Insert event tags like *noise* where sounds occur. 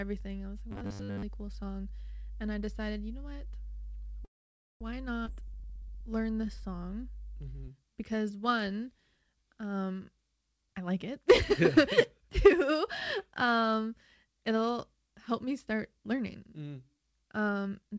everything. I was like, wow, this is a really cool song, and I decided, you know what, why not learn this song? Mm-hmm. Because one, um, I like it. *laughs* *laughs* Two, um, it'll help me start learning. Mm. Um, and